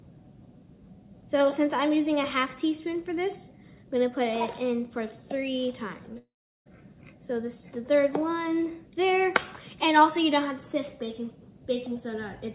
so since I'm using a half teaspoon for this, I'm gonna put it in for three times. So this is the third one there. And also you don't have to sift baking baking soda. It's,